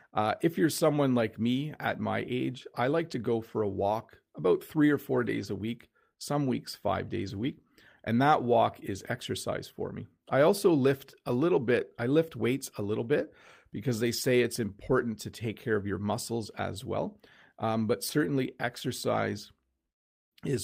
uh, if you're someone like me at my age, I like to go for a walk about three or four days a week, some weeks, five days a week. And that walk is exercise for me. I also lift a little bit, I lift weights a little bit because they say it's important to take care of your muscles as well. Um, but certainly, exercise is